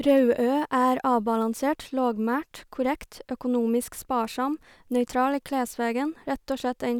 Rauø er avbalansert, lågmælt, korrekt, økonomisk sparsam, nøytral i klesvegen rett og slett ein